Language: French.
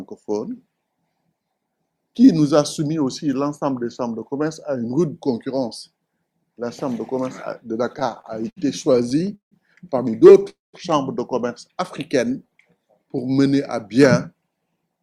francophones, qui nous a soumis aussi l'ensemble des chambres de commerce à une rude concurrence. La chambre de commerce de Dakar a été choisie parmi d'autres chambres de commerce africaines pour mener à bien